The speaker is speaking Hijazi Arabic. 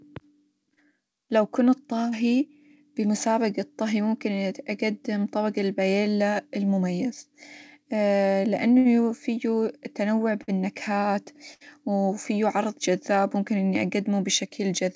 لو كنت طاهي بمسابقة طهي ممكن إني أقدم طبق البايلا المميز لإنه فيو تنوع بالنكهات، وفيو عرض جذاب ممكن إني أقدمه بشكل